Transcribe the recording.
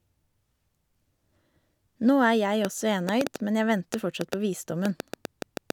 Nå er jeg også enøyd, men jeg venter fortsatt på visdommen.